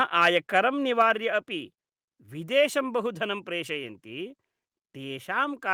आयकरं निवार्य अपि विदेशं बहु धनं प्रेषयन्ति, तेषां